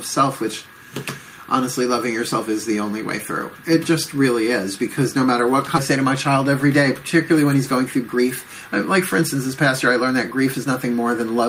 self which honestly loving yourself is the only way through. It just really is because no matter what comes, say to my child every day, particularly when he's going through grief. Like, for instance, this past year, I learned that grief is nothing more than love